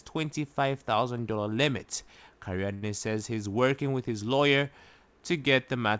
$25,000 limit. Karygiannis says he's working with his lawyer to get the matter